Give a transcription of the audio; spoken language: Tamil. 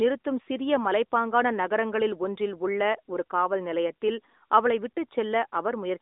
நிறுத்தும் சிறிய மலைப்பாங்கான நகரங்களில் ஒன்றில் உள்ள ஒரு காவல் நிலையத்தில் அவளை விட்டுச் செல்ல அவர்